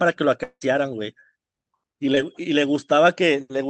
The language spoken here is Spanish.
para que lo acariciaran, güey. Y le, y le gustaba que, le